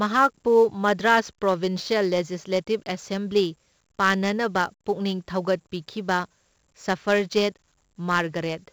ꯃꯍꯥꯛꯄꯨ Madras provincial legislative assembly ꯄꯥꯟꯅꯅꯕ ꯄꯨꯛꯅꯤꯡ ꯊꯧꯒꯠꯄꯤꯈꯤꯕ ꯁꯐ꯭ꯔꯖꯦꯠ ꯃꯥꯔꯒꯔꯦꯠ꯫